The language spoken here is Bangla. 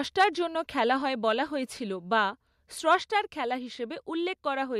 'স্রষ্টার জন্য' খেলা হয় বলা হয়েছিল বা 'স্রষ্টার খেলা' হিসাবে উল্লেখ করা